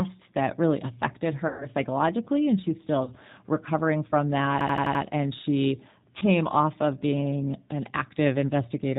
past that really affected her psychologically, and she's still recovering from that. And she came off of being an active investigator